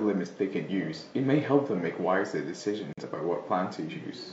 limits they can use IT may help them make wiser decisions about what plan to choose